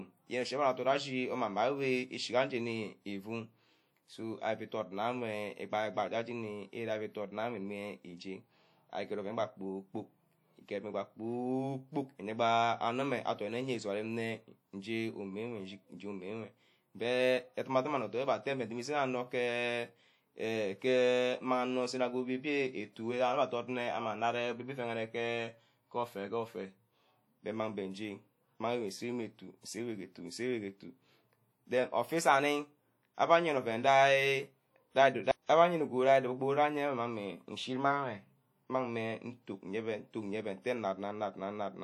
ye chinah adot ashi imang meh awe echiga jeni ifu go ari fu dot nna weh igbai igbai je-jemi ire gee idot nna iyeah ije ari-ged ouen gbah nna kpor-kpork, iged meh bah kor-kpork iye. bah anor meh adori mmusu areme nje umeh nje enwe je adumor adumeh anor abbeh atteh meh edubor isume anor ke eh ke imang onkr asseneh ke obio- obio itu weh abbeh adot meh aguma obia-bua isumeh ke ofeh geh ofeh, nge mmang beh nje, imang wor iseh ewe tu, nseh enwe tu, nseh enwe tu then often isani abba ayene imang meh ishi enwe, mmang meh ntu, mang meh nyebeh ntrh nad-nad-nad-nad